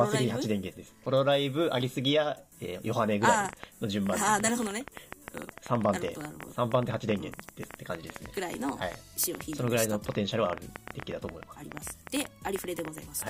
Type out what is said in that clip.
ーホロライ3、8電源です。ホロライブ、上げすぎや、えーヨハネぐらいの順番ああ、なるほどね。3番手3番手8電源です、って感じですねぐらいの使用頻度、はい、そのぐらいのポテンシャルはあるデッキだと思いますありますでアリフレでございます、は